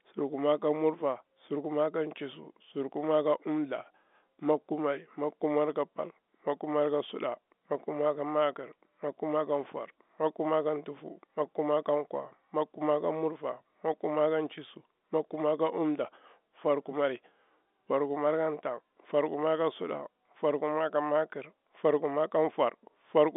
surkumari ka murfa, surkumari ka chisu, surkumari ka umtha, maku mari, makumari ka pal, makumari ka suɗa, makumari ka maƙi, makumari ka fwar, makumari ka tufu, makumari ka kwa, makumari ka murfa, makumari ka chisu, makumari ka umtha, fwarkumari, fwarkumari ka tang, fwat kumari ka suɗa, fwarkumari ka makir, fwarkumari ka fwar, fwarkumari